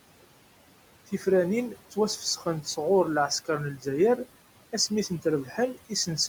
Tifranin ttwasfesxent sɣur lɛeskaṛ n lezzayer ass mi i tent-rebḥen isenselmen.